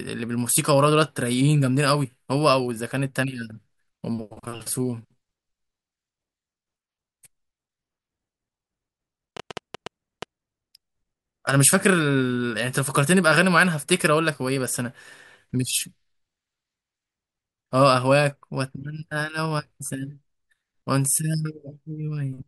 اللي بالموسيقى وراه دولت رايقين جامدين قوي هو او اذا كانت التانيه ام كلثوم انا مش فاكر ال... يعني انت لو فكرتني باغاني معينه هفتكر اقول لك هو ايه بس انا مش اه اهواك واتمنى لو انسى وانسى وأهوي.